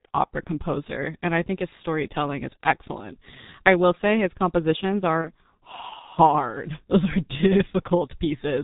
opera composer and I think his storytelling is excellent. I will say his compositions are hard. Those are difficult pieces,